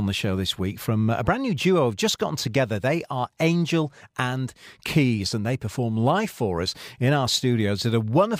the show this week from a brand new duo have just gotten together. They are Angel and Keys, and they perform live for us in our studios. Did a wonderful